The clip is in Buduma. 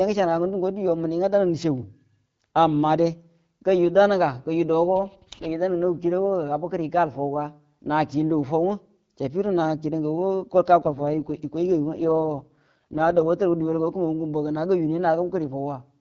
nga gashanuga ngundu ng dijo məni nga dangə nəshagu amma dal gaju danga gaju dogo gaja dangə nagu kidago ga gabəkəri gal fauga na kiu lugu fau nga shafido na kida ngago gakal fauga ikai igaigu yo na dau watalgu dibelga wakəmagu ngu mega na gajuni nga gol fauwa